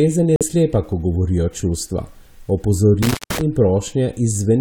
ljubezen je slepa, ko govorijo čustva, opozorila in prošnje izzvenijo